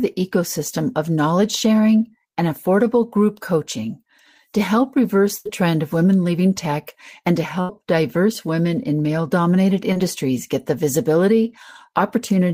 the ecosystem of knowledge sharing and affordable group coaching to help reverse the trend of women leaving tech and to help diverse women in male dominated industries get the visibility, opportunities,